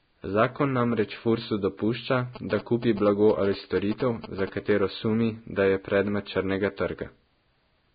Zakon namreč Fursu dopušča, da kupi blago ali storitev, za katero sumi, da je predmet črnega trga.